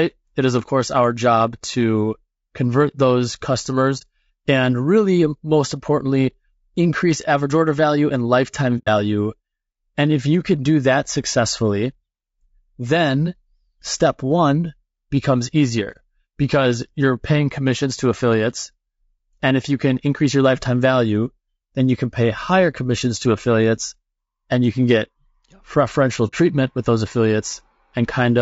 it is, of course, our job to convert those customers and really, most importantly, increase average order value and lifetime value. And if you can do that successfully, then step one becomes easier because you're paying commissions to affiliates. And if you can increase your lifetime value, then you can pay higher commissions to affiliates and you can get preferential treatment with those affiliates and kind